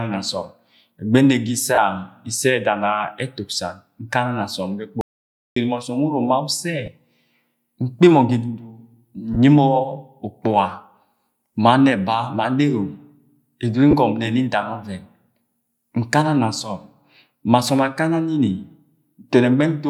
ni asom egbe nne ga isse ami isse yẹ edana etuk sam nkana ni asom ga ẹkpọ etoni ma ọsọm wa uru uma ussẹ nkpi mo ga ẹdudu nyi mọ ukpuga ma anẹba ma anerom ẹdudu ngom nre nri ndana ọvẹn, nkana ni asom, ma asom akana nini eto egbe nto